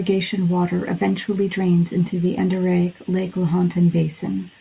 irrigation water eventually drains into the endorheic Lake Lahontan Basin.